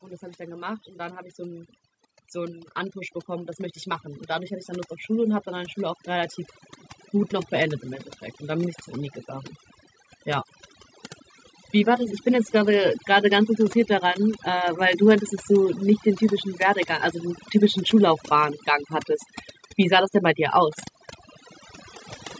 und das habe ich dann gemacht und dann habe ich so einen so einen Anpush bekommen, das möchte ich machen. Und dadurch hatte ich dann Lust auf Schule und habe dann meine Schule auch relativ gut noch beendet im Endeffekt. Und dann bin ich zur Uni gegangen. Ja. Wie war das? Ich bin jetzt gerade gerade ganz interessiert daran, äh, weil du hattest, dass du nicht den typischen Werdegang, also den typischen Schullaufbahngang hattest. Wie sah das denn bei dir aus?